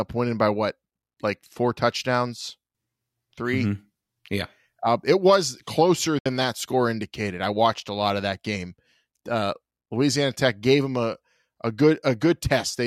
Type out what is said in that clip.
up winning by what, like four touchdowns, 3 mm-hmm. Yeah, uh, it was closer than that score indicated. I watched a lot of that game. Uh, Louisiana Tech gave them a a good a good test. They